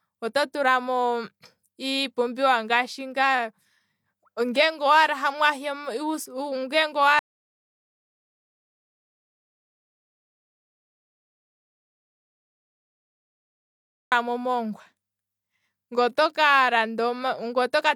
to tulamo iipumbiwa ngaashi ngaa. ngeenge owala mwaha. ngeenge owaala tulamo omongwa, ngweye otoka landa, ngweye otoka